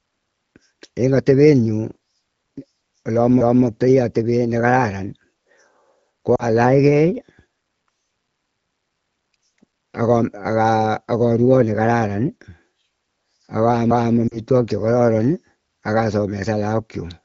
Eng atepenyu, olomoktai atepee nekararani, koo alachkei akaru koot nekararani. Akaam amitwak chekororoni akasomeshen laak chuu.